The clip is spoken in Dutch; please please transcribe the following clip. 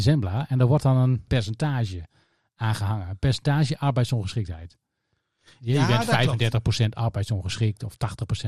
Zembla. En daar wordt dan een percentage aangehangen. Een percentage arbeidsongeschiktheid. Je, bent 35% arbeidsongeschikt of 80%.